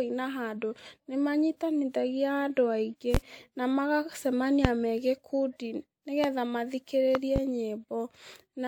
handũ nĩmanyitithanagia andũ aingĩ na magagĩcemania megĩkundi nĩgetha mathikĩrĩrie nyĩmbo